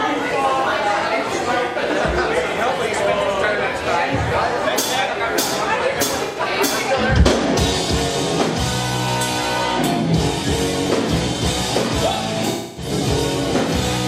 Thank you.